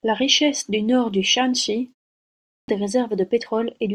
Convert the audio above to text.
La richesse du nord du Shaanxi des réserves de pétrole et du